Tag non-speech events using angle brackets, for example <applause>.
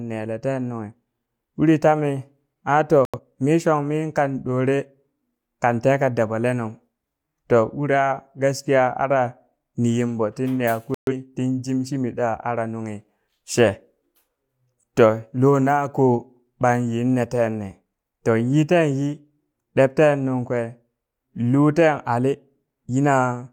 neleten nunghi uri tami a to, mi shon min kan ɗore kan teka dabalenung to uri a gaskiya ara nin yimɓo tinne akuri tin jim shimi ɗa ara nunghi <noise> she to lonako ɓan yin etenne ton yiten yi ɗebten nungkwe luten ali yina